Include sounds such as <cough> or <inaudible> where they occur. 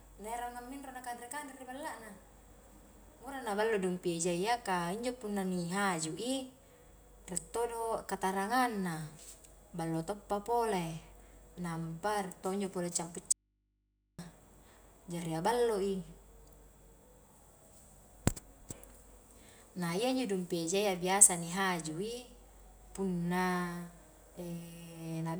na erang amminro na kanre-kanre ri ballana, ngura na ballo dumpi ejayya ka injo punna ni hajui, rie todo katarangangna, ballo toppa pole, nampa rie to injo pole campu jari aballo i, <noise> na iya injo dumpi eja ya biasa ni haju i, punna <hesitation> na